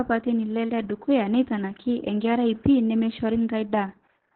toolapaitin ile ledukuya neitanaki enkerai pii nemeishori ai daa